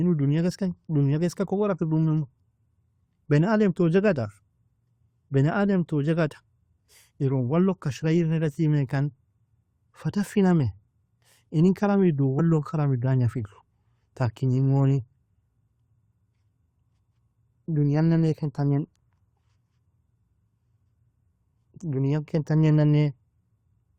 u duniag ask iska kugorakir domimo beneadamto jagada beneadamto jagada iron waloka ashria irgneda tigmenkan fa dafiname inin karamido uu wallon karamido agnafijru tar kignin goni dunian nane ken tagnin dunian ken tagnin nane